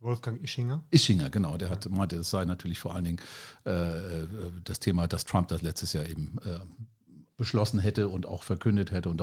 Wolfgang Ischinger? Ischinger, genau. Der hat, meinte, das sei natürlich vor allen Dingen äh, äh, das Thema, dass Trump das letztes Jahr eben äh, beschlossen hätte und auch verkündet hätte. Und